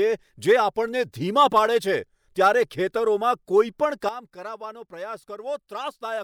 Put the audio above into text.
છીએ, જે આપણને ધીમા પાડે છે, ત્યારે ખેતરોમાં કોઈ પણ કામ કરાવવાનો પ્રયાસ કરવો ત્રાસદાયક